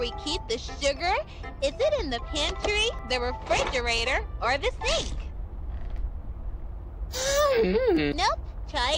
we keep the sugar? Is it in the pantry, the refrigerator, or the sink? Hmm. Nope, try